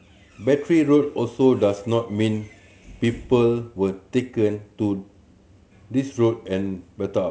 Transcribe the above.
Battery Road also does not mean people were taken to this road and battered